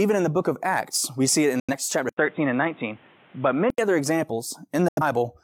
Even in the book of Acts, we see it in Acts chapter 13 and 19, but many other examples in the Bible